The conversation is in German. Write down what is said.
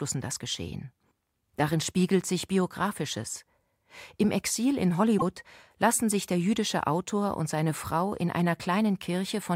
das Geschehen. Darin spiegelt sich biografisches, im Exil in Hollywood lassen sich der jüdische Autor und seine Frau in einer kleinen Kirche von